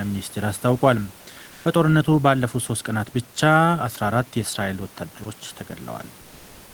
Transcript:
ሚኒስቴር አስታውቋል። በጦርነቱ ባለፉት ሶስት ቀናት ብቻ 14 የእስራኤል ወታደሮች ተገድለዋል።